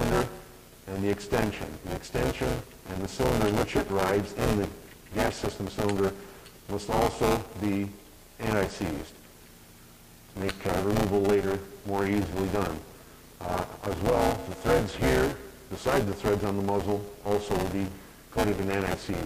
cylinder, and the extension. The extension and the cylinder in which it rides in the gas system cylinder must also be anti-seized to make uh, removal later more easily done. Uh, as well, the threads here beside the threads on the muzzle also will be coated in anti-seize,